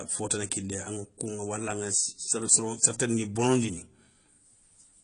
fo tana kilé aŋa kouŋa walaŋa séré tanani bonondini,